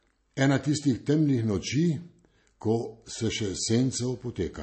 Ena tistih temnih noči, ko se še sence opotekajo.